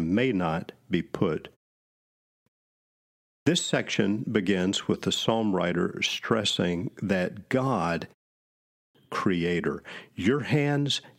may not be put This section begins with the psalm writer stressing that God Creator. Your hands